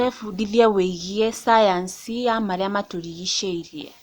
Tũrebundithia wĩgiĩ cayanci ya marĩa matũrigicĩirie.